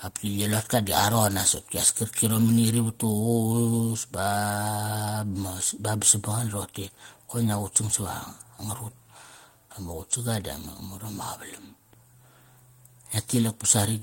Dopki amiloka di qa roqonas kopki qarkirom mani vat tuququs baa, bas, ba ba sabangang di roqote, koi ngia qutsang savangarut. Ama qutsaga dama mor am ma qavalom. Ngia tilak pa saragi